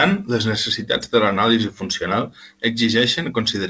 tant, les necessitats de l'anàlisi funcional exigeixen considerar